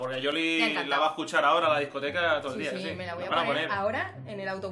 porque a Yoli la va a escuchar ahora a la discoteca todos los días. Sí, sí, me la voy a, poner. Ahora en el autobús